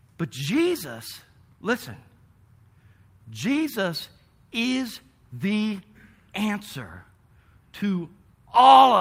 But Jesus, listen, Jesus is the answer to all